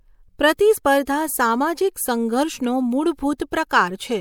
પ્રતિસ્પર્ધા સામાજીક સંઘર્ષનો મૂળભૂત પ્રકાર છે.